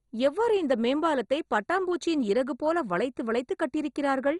எவ்வாறு இந்த மேம்பாலத்தை பட்டாம்பூச்சியின் இறகு போல வளைத்து வளைத்து கட்டியிருக்கிறார்கள்